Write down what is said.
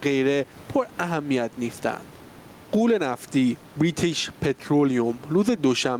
غیره پر اهمیت نیستند قول نفتی بریتیش پترولیوم روز دوشنبه